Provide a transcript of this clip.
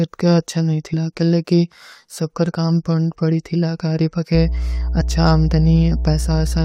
କ୍ଯା ଅଚ୍ଛା ନହୀଂ ଥିଲା, କଲେ କି ସବକର କାମ ପଡୀ ଥିଲା, କାରୀ ପକେ ଅଚ୍ଛା, ଅମ୍ଦନୀ, ପୈସା ଅଚ୍ଛା